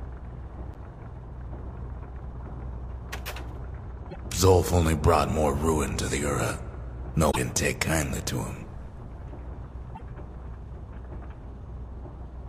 Zulf only brought more ruin to the Ura. No didn't take kindly to him.